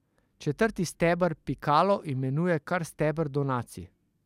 Četrti steber Pikalo imenuje kar steber donacij.